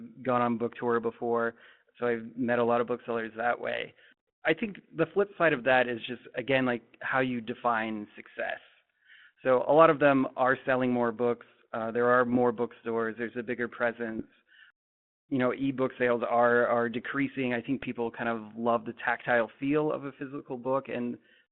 I've gone on book tour before, so I've met a lot of booksellers that way. I think the flip side of that is just again like how you define success. So a lot of them are selling more books. Uh, there are more bookstores. There's a bigger presence. You know, ebook sales are are decreasing. I think people kind of love the tactile feel of a physical book, and